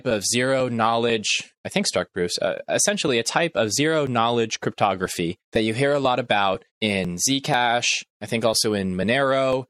of zero knowledge, I think Stark proofs, uh, essentially a type of zero knowledge cryptography that you hear a lot about in Zcash, I think also in Monero.